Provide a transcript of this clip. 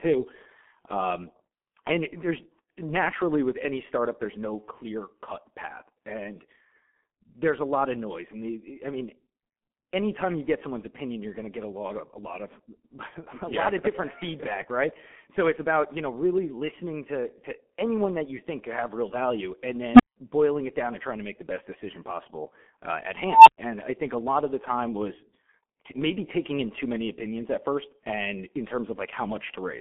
two. Um, and there's naturally with any startup, there's no clear cut path and there's a lot of noise. And the, I mean, anytime you get someone's opinion, you're going to get a lot of, a lot of, a yeah. lot of different feedback, right? So it's about, you know, really listening to, to anyone that you think could have real value and then boiling it down and trying to make the best decision possible uh, at hand. And I think a lot of the time was, t- Maybe taking in too many opinions at first and in terms of like how much to raise.